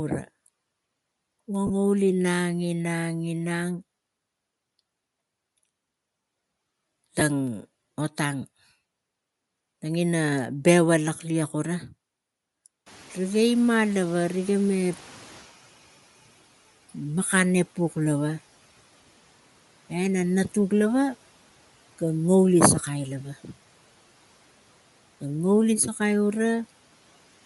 uva ngangaul inang tang otang tangina beva laklik uva riga uma lava makan epuk ena natuk lava ga ngauli sakai lava ga ngangaul sakai uva